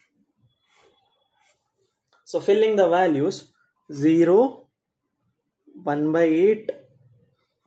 so filling the values 0 1 by 8